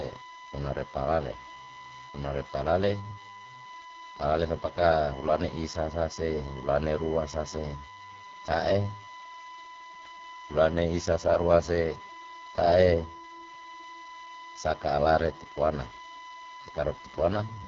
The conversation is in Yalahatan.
una repaale una repalale, palale sau paka hulane isa sa se hulane rua sa se ta'e sakalare tupuana, sakalare tupuana